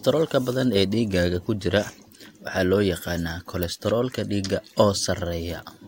Kolestaroolka badan ee dhiiggaaga ku jira waxaa loo yaqaannaa kolestaroolka dhiigga oo sarreeya.